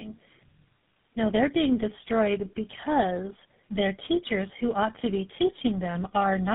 No, they're being destroyed because their teachers who ought to be teaching them are